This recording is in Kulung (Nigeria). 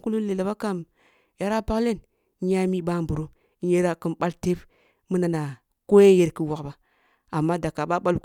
kullung ba kam yara pak len? Inya mi ɓamburum inyar kin ɓal tebh munana ko ye yar ki wogh ba amma daga boh a ɓalkun